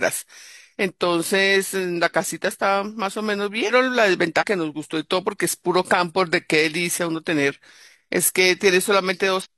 Entonces, mm, la casita está más o menos bien, pero la desventaja que nos gustó y todo, porque es puro campo, de qué delicia uno tener, es que tiene solamente dos